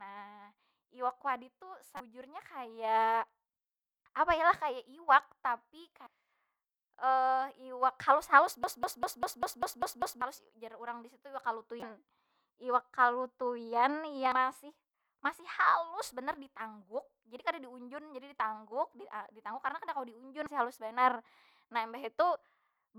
Nah, iwak wadi tu sabujurnya kaya apa yu lah? Kaya iwak, tapi kaya iwak halus- halus halus, jar urang di situ iwak kalutuyan. Iwak kalutuyan yang masih- masih halus banar ditangguk. Jadi kada diunjun, jadi ditangguk, ditangguk karena kada kawa diunjun, masih halus banar. Nah imbah itu,